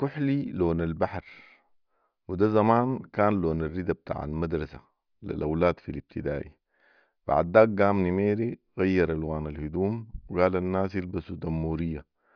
الكحلي لون البحر وده زمان كان لون الردا بتاع المدرسه للاولاد في البتدائي بعداك قام نميري غير الوان الهدوم وقال الناس يلبسوا دموريه